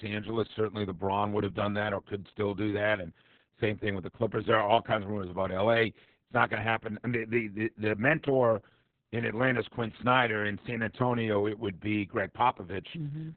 Angeles, certainly LeBron would have done that or could still do that. And same thing with the Clippers. There are all kinds of rumors about LA. It's not going to happen. I mean, the, the, the mentor in Atlanta is Quin Snyder. In San Antonio, it would be Gregg Popovich. Mm-hmm.